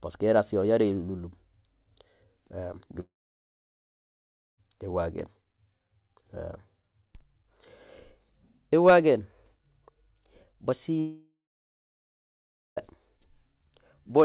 parce que érasihon yara élunlum éém éwagéén. Ēwagéén basilé bo